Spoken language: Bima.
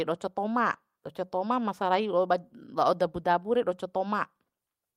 doco toma doco toma ma sarai lo la'o dabo dabo re doco toma